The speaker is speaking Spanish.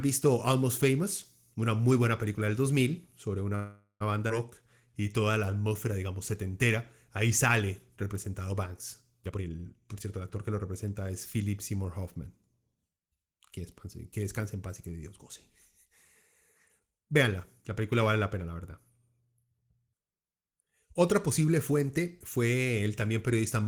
visto Almost Famous, una muy buena película del 2000 sobre una banda rock y toda la atmósfera, digamos, setentera, ahí sale representado Banks, ya por el, por cierto, el actor que lo representa es Philip Seymour Hoffman. Que, que descanse en paz y que de Dios goce. Véanla, la película vale la pena, la verdad. Otra posible fuente fue el también periodista